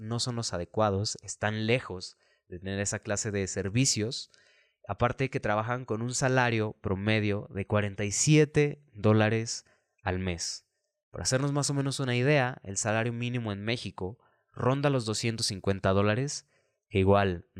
no son los adecuados, están lejos de tener esa clase de servicios, aparte que trabajan con un salario promedio de 47 dólares al mes. Para hacernos más o menos una idea, el salario mínimo en México ronda los 250 dólares, que igual